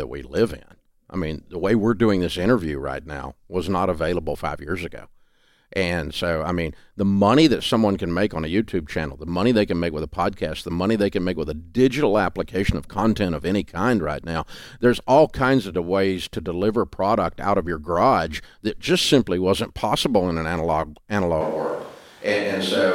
that we live in. I mean, the way we're doing this interview right now was not available five years ago. And so, I mean, the money that someone can make on a YouTube channel, the money they can make with a podcast, the money they can make with a digital application of content of any kind right now, there's all kinds of ways to deliver product out of your garage that just simply wasn't possible in an analog analog world. And, and so,